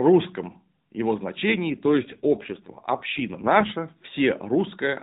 старорусском его значении, то есть общество, община наша, все русская